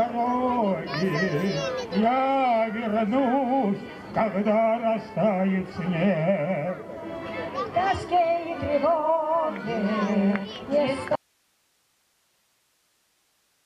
дороге, я вернусь, когда растает снег. Тоске и тревоги дороге, не